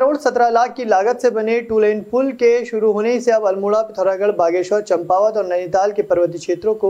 करोड़ सत्रह लाख की लागत से बने टू लेन पुल के शुरू होने से अब अल्मोड़ा पिथौरागढ़ बागेश्वर चंपावत और नैनीताल के पर्वतीय क्षेत्रों को